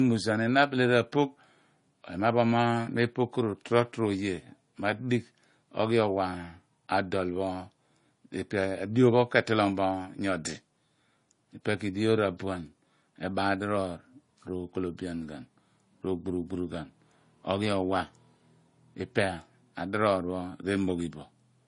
emuza ni, na bile ra pogh ehma pho me pokiro torotro ma digh oghi owa adul pho r` ipe adio pho ke to lom bo nyodi ipe kh uii yoor abuan ebaal diroor yoor rooko lobian ghan ogbugburu oghi owa ipe adiroor pho r´emoghs bo